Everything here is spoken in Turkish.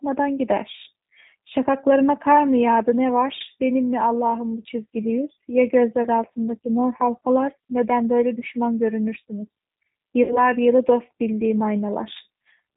bakmadan gider. Şakaklarıma kar mı yağdı ne var? Benim mi Allah'ım bu çizgili yüz? Ya gözler altındaki mor halkalar? Neden böyle düşman görünürsünüz? Yıllar yılı dost bildiğim aynalar.